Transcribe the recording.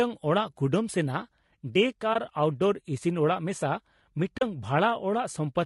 ᱚᱲᱟᱜ ᱠᱩᱰᱟᱹᱢ ᱥᱮᱱᱟᱜ ᱰᱮᱠ ᱟᱨ ᱟᱣᱩᱴᱰᱳᱨ ᱤᱥᱤᱱ ᱚᱲᱟᱜ ᱢᱮᱥᱟ ᱢᱤᱫᱴᱟᱝ ᱵᱷᱟᱲᱟ ᱚᱲᱟᱜ ᱥᱚᱢᱯᱚᱛᱛᱤ